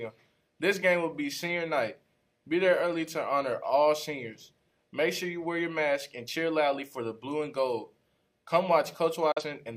This game will be senior night. Be there early to honor all seniors. Make sure you wear your mask and cheer loudly for the blue and gold. Come watch Coach Watson and